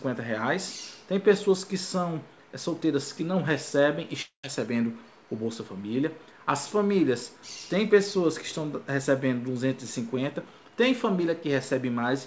reais. Tem pessoas que são eh, solteiras que não recebem, estão recebendo o Bolsa Família. As famílias, tem pessoas que estão recebendo 250, tem família que recebe mais,